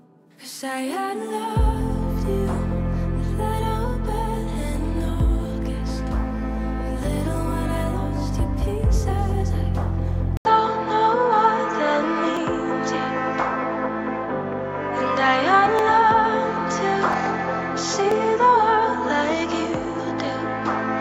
cause I had love.